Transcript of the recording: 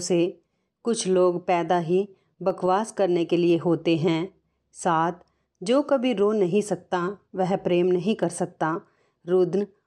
से कुछ लोग पैदा ही बकवास करने के लिए होते हैं सात जो कभी रो नहीं सकता वह प्रेम नहीं कर सकता रुद्र